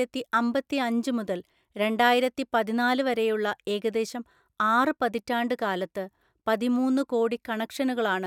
ആയിരത്തിത്തൊള്ളായിരത്തിഅമ്പത്തിഅഞ്ച് മുതൽ രണ്ടായിരത്തിപതിനാല് വരെയുള്ള ഏകദേശം ആറ് പതിറ്റാണ്ട്കാലത്ത് പതിമൂന്ന്‌ കോടി കണക്ഷനുകളാണ്